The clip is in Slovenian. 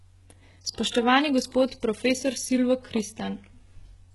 Spoštovani gospod profesor Silvo Kristan!